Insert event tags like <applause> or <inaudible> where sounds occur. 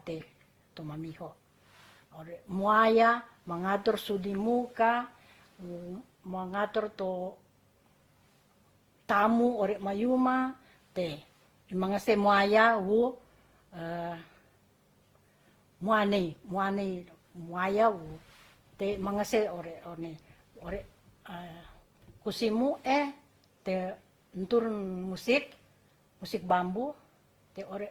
te to mamiho ore muaya mangatur su di muka wu mangatur to tamu ore mayuma te mangase muwaya wu, muwanei muwanei muwaya wu te mangase ore one kusimu <hesitation> te nturun musik musik bambu te ore